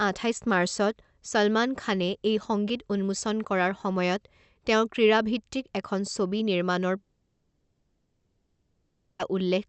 আঠাইছ মাৰ্চত ছলমান খানে এই সংগীত উন্মোচন কৰাৰ সময়ত তেওঁ ক্ৰীড়া ভিত্তিক এখন ছবি নিৰ্মাণৰ উল্লেখ